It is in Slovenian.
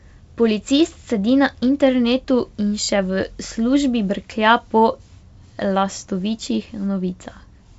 Policist sedi na internetu in še v službi brklja po lastovičjih novicah.